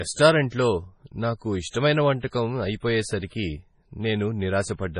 రెస్టారెంట్లో నాకు ఇష్టమైన వంటకం అయిపోయేసరికి నేను నిరాశ